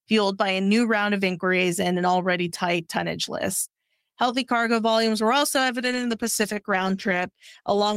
fueled by a new round of inquiries and an already tight tonnage list. Healthy cargo volumes were also evident in the Pacific round trip, along